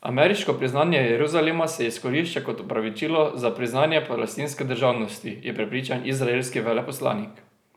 Ameriško priznanje Jeruzalema se izkorišča kot opravičilo za priznanje palestinske državnosti, je prepričan izraelski veleposlanik.